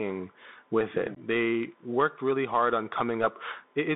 with it. Mm-hmm. They worked really hard on coming up. It, it's